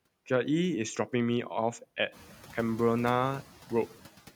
Joelle is dropping me off at Cranborne Road